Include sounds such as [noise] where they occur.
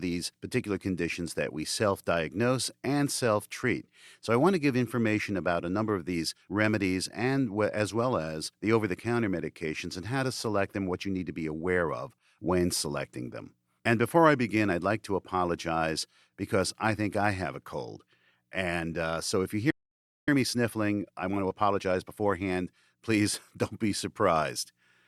these particular conditions that we self diagnose and self treat. So, I want to give information about a number of these remedies and as well as the over the counter medications and how to select them, what you need to be aware of when selecting them. And before I begin, I'd like to apologize because I think I have a cold. And uh, so if you hear me sniffling, I want to apologize beforehand. Please [laughs] don't be surprised.